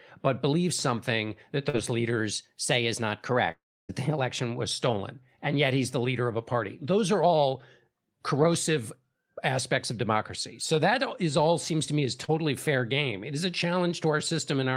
but believes something that those leaders say is not correct, that the election was stolen. And yet he's the leader of a party. Those are all corrosive aspects of democracy. So that is all seems to me is totally fair game. It is a challenge to our system and our